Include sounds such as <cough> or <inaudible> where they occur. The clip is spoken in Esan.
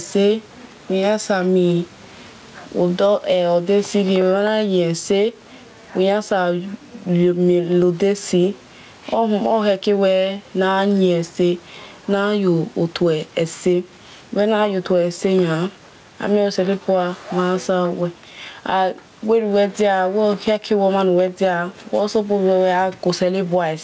ese wil yan sa mi <hesitation> in yan sa lode̱ si obhewe wel na yin ese na yotue ese wel na yotue ese nia amie oselobua mha answer wet <hesitation> bhe nuwel dia okhewe nuwe gha go selobua